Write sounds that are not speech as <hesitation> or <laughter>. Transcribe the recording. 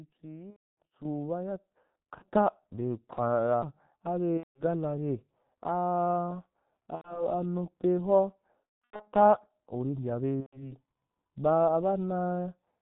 tswi tsu ba ya kata bel kwan ya abe igala re, a <hesitation> a nupe hoa kata uri mbya bea ba aba na